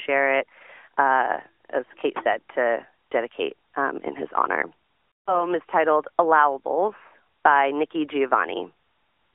share it uh, as Kate said, to dedicate um, in his honor. The poem is titled Allowables by Nikki Giovanni.